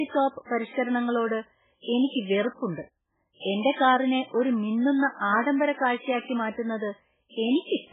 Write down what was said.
The top പരിഷ്ക്കരണങ്ങളോട് എനിക്ക് വെറുപ്പ് ഉണ്ട്. എൻ്റെ കാറിനെ ഒരു മിന്നുന്ന, ആഡംബര കാഴ്ചയാക്കി മാറ്റുന്നത് എനിക്കിഷ്ടല്ല.